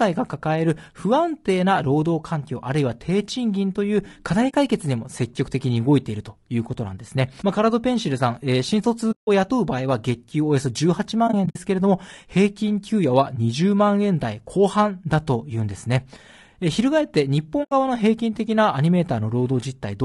界が抱える不安定な労働環境あるいは低賃金という課題解決にも積極的に動いているということなんですね、まあ、カラードペンシルさん、えー、新卒を雇う場合は月給およそ18万円ですけれども平均給与は20万円台後半だというんですねえ翻って日本側の平均的なアニメーターの労働実態ど